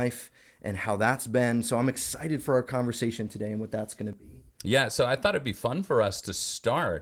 life and how that's been. So I'm excited for our conversation today and what that's going to be. Yeah, so I thought it'd be fun for us to start